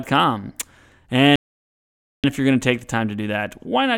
gmail.com. And if you're going to take the time to do that, why not